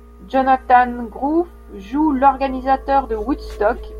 Jonathan Groff joue l'organisateur de Woodstock